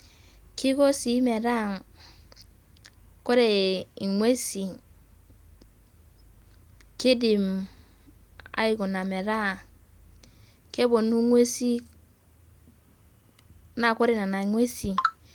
Kiko si metaa kore ing'uesi kidim aikuna metaa keponu ing'uesi na kore nena ng'uesi,